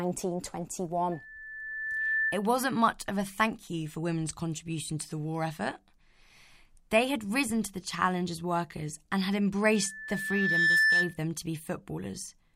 1921. It wasn't much of a thank you for women's contribution to the war effort. They had risen to the challenge as workers and had embraced the freedom this gave them to be footballers.